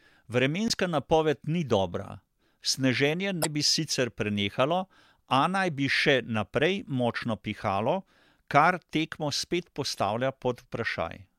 Vremenska napoved ni dobra, sneženje bi sicer prenehalo, a naj bi še naprej močno pihalo, kar tekmo spet postavlja pod vprašaj.